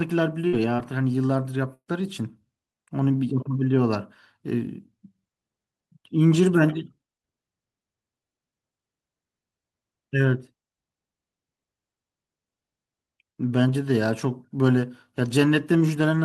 oradakiler biliyor ya artık hani yıllardır yaptıkları için. Onu bir yapabiliyorlar. Ee, incir bence evet. Bence de ya çok böyle ya cennette müjdelenenden